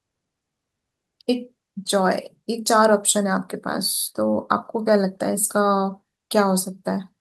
एक जॉय ये चार ऑप्शन है आपके पास तो आपको क्या लगता है इसका क्या हो सकता है